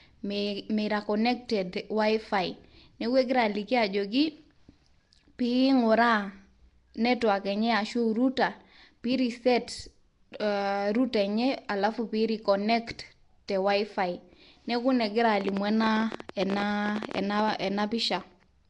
meira connected wifi . niaku egira aliki ajoki pinguraa network enye ashu pi reset router enye alafu pi reconnect the wifi.